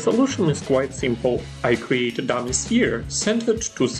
solution is quite simple. I create a dummy sphere centered to